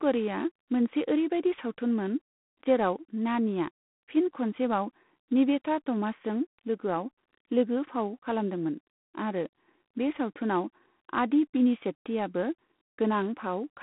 करी'आ मोनसे ओरैबायदि सावथुनमोन, जेराव नानीआ फिन खनसेबाव निवेथा थमासजों लोगोआव लोगो फाव खालामदोंमोन आरो बे सावथुनाव आदि पिनिसेट्टीआबो गोनां फाव